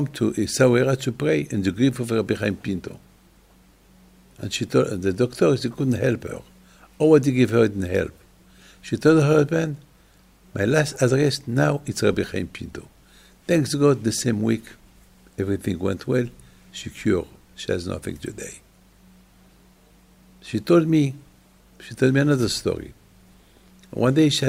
to Essaouira to pray in the grave of Rabbi Chaim Pinto. And she told the doctor he couldn't help her. All oh, what they give her didn't help. She told her husband, my last address now it's Rabbi Chaim Pinto. Thanks God, the same week, everything went well. She cured. She has nothing today. She told me, she told me another story. One day she,